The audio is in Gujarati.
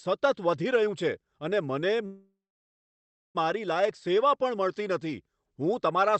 સતત વધી રહ્યું છે અને મને મારી લાયક સેવા પણ મળતી નથી. હું તમારા